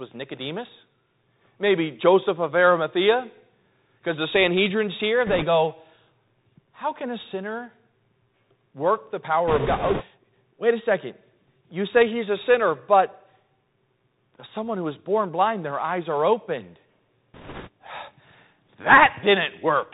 was Nicodemus, maybe Joseph of Arimathea, because the Sanhedrin's here, they go, How can a sinner work the power of God? Oh, wait a second. You say he's a sinner, but someone who was born blind, their eyes are opened. That didn't work.